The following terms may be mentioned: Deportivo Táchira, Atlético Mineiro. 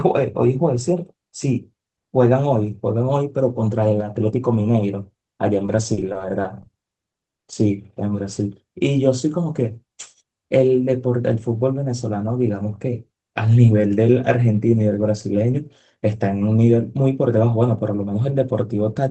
jue- hoy es jueves, ¿cierto? Sí, juegan hoy, juegan hoy, pero contra el Atlético Mineiro, allá en Brasil, la verdad. Sí, en Brasil. Y yo soy como que... El deporte, el fútbol venezolano, digamos que al nivel del argentino y del brasileño, está en un nivel muy por debajo. Bueno, por lo menos el Deportivo